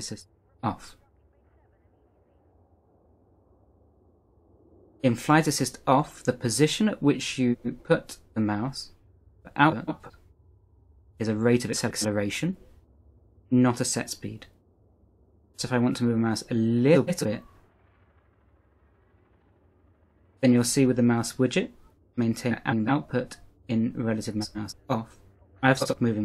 assist off. in flight assist off, the position at which you put the mouse for output is a rate of acceleration, not a set speed. So if I want to move the mouse a little bit, then you'll see with the mouse widget, maintaining the output in relative mouse off, I've stopped moving